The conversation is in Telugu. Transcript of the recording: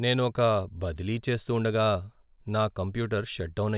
నేను ఒక బదిలీ చేస్తూండగా నా కంప్యూటర్ షట్ డౌన్